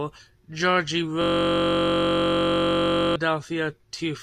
Georgie Philadelphia to